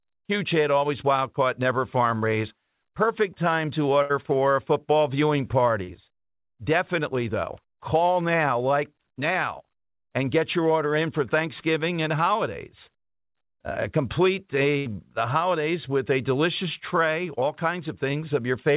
huge hit, always wild caught, never farm raised. Perfect time to order for football viewing parties Definitely, though, call now, like now, and get your order in for Thanksgiving and holidays. Uh, complete a, the holidays with a delicious tray, all kinds of things of your favorite